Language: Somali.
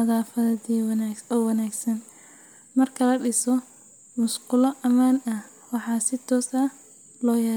nadaafadeed oo wanaagsan. Marka la dhiso musqulo ammaan ah, waxaa si toos ah loo